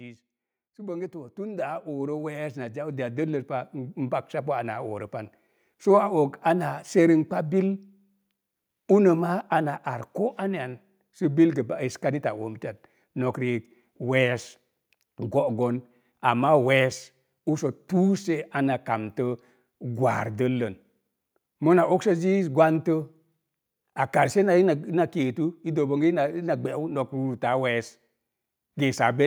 ziiz. Sə bonge to, tunda a oorə we̱e̱s na zaudiya dəlləz pa na bagsapu ana a ooro pan. So a og ana serumkpa biluno maa ana ar koo ane yan sə bil gə za eska neta oontal. No̱k riik, we̱e̱s go̱'go̱n, amma we̱e̱s usə tuuse ana kamtə gwaar dəllən. Mona oksa ziiz gwantə, a karshe ina ina keesu i dook bonge ina gbe'u rurutaa we̱e̱s, geesaa